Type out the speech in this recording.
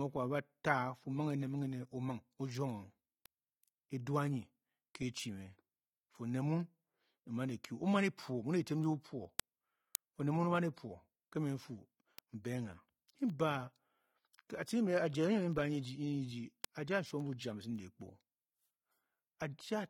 akwu a a ba ta, a-fuu ming énè, ming énè o-o ming, o-juong o, eduu anyi ke e-chii me, n-fuu oned muun o-man e-kyu, o-maan e-puo, muu ne dyitiem ndi o-puo, oned muun o-maan e-puo ke me m-fuu, m-bengha, mm-be a a atci mbe, ajie nyi me mbe onyi fi ajie a a-shuom bujam esim dehkpo, ajie aa-ti